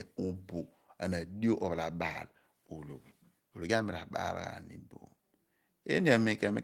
dio ophalabaal ologhi. Ologhi aami r'abaal ghan ni iboom, iini amen mi